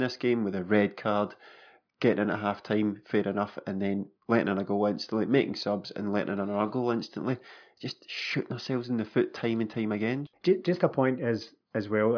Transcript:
this game with a red card, getting in at half time, fair enough, and then letting in a goal instantly, making subs and letting in another goal instantly, just shooting ourselves in the foot time and time again. Just a point is as well